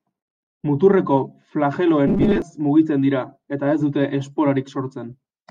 Muturreko flageloen bidez mugitzen dira eta ez dute esporarik sortzen.